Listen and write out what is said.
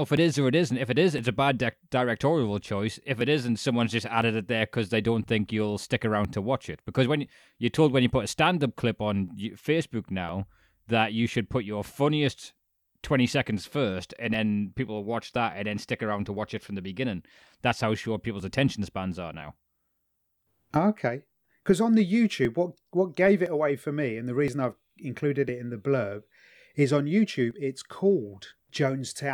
if it is or it isn't. If it is, it's a bad directorial choice. If it isn't, someone's just added it there because they don't think you'll stick around to watch it. Because when you, you're told when you put a stand up clip on Facebook now that you should put your funniest 20 seconds first and then people watch that and then stick around to watch it from the beginning. That's how short people's attention spans are now. Okay. Because on the YouTube, what, what gave it away for me, and the reason I've included it in the blurb, is on YouTube, it's called Jonestown